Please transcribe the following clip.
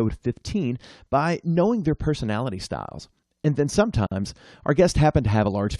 15 by knowing their personality styles. And then sometimes our guests happen to have a large